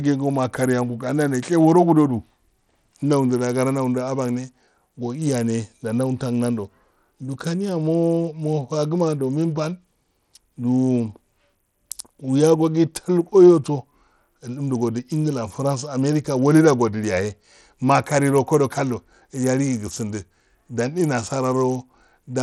go matheriyandu anda neshe worogudodu ndaundi gara ndaudi abanne go iyane da ndau didan nando mokaniya mo mofagima ndo menpal uyagoi talkoyo so wedi mglan france, america wole da wodiliyahe makari rokodo kaldo ilyagogi usindi dan e nassaro do